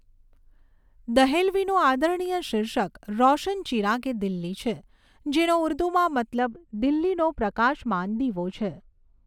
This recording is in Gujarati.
દહેલવીનું આદરણીય શીર્ષક રોશન ચિરાગે દિલ્હી છે, જેનો ઉર્દુમાં મતલબ દિલ્હીનો પ્રકાશમાન દીવો છે.